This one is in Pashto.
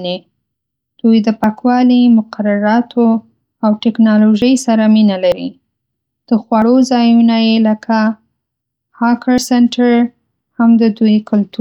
دوی د پاکوالي، مقرراتو او ټکنالوژۍ سره مینه لري. د خواړو ځایونه یې لکه "هاکر سنټر" هم د دوی کلتور